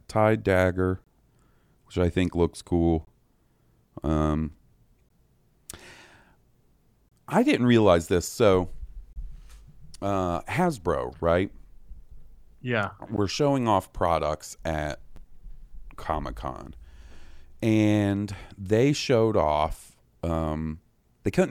tie dagger, which I think looks cool. Um, I didn't realize this. So, uh, Hasbro, right? Yeah. We're showing off products at Comic Con. And they showed off, um, they couldn't